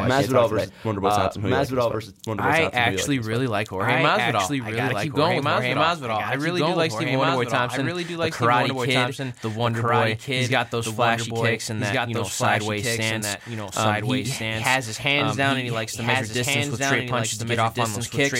know. I can't talk today. Uh, Masvidal versus Wonderboy Thompson. Who are you like in this fight? I actually really like Jorge Masvidal. I got to keep going with Jorge Masvidal. I really do like Stephen Wonderboy Thompson, the Karate Kid, the Wonder Boy. He's got those flashy kicks and that you know sideways stance. Um, he, he has his hands down and he likes to measure distance with straight